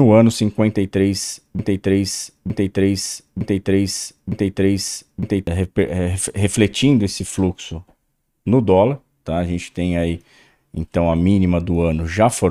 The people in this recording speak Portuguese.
no ano 53 É, é refletindo esse fluxo no dólar, tá? A gente tem aí então a mínima do ano já